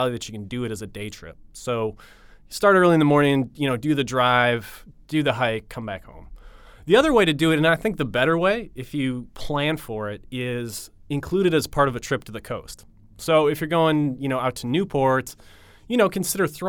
that you can do it as a day trip. So start early in the morning, you know, do the drive, do the hike, come back home. The other way to do it, and I think the better way, if you plan for it, is included as part of a trip to the coast. So if you're going, you know, out to Newport you know, consider throwing